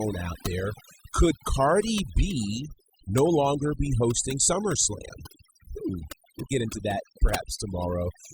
out there. Could Cardi B no longer be hosting SummerSlam. Hmm. We'll get into that perhaps tomorrow